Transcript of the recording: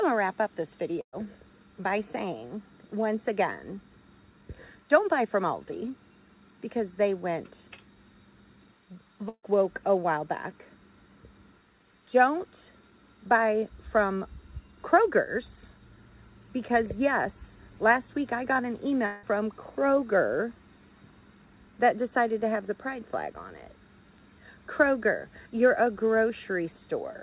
I'm gonna wrap up this video by saying, once again, don't buy from Aldi because they went like woke a while back don't buy from Kroger's because, yes, last week I got an email from Kroger that decided to have the pride flag on it. Kroger, you're a grocery store.